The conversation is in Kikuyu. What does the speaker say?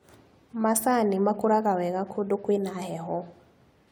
Macani makũraga wega kũndũ kwĩna heho.